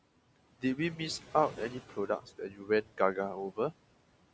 did we miss out any products that you went gaga over